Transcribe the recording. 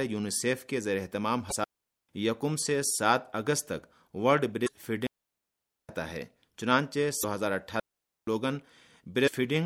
UNICEF کے زیر اہتمام سال یکم سے سات اگست تک ورلڈ بریسٹ فیڈنگ جاتا ہے چنانچہ دو ہزار اٹھارہ سلوگن بریسٹ فیڈنگ